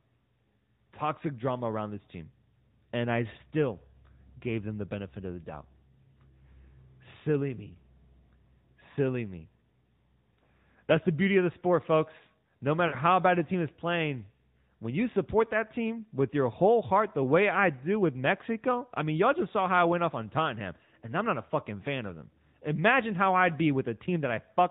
toxic drama around this team. And I still gave them the benefit of the doubt. Silly me. Silly me. That's the beauty of the sport, folks. No matter how bad a team is playing, when you support that team with your whole heart the way I do with Mexico, I mean, y'all just saw how I went off on Tottenham, and I'm not a fucking fan of them. Imagine how I'd be with a team that I fucking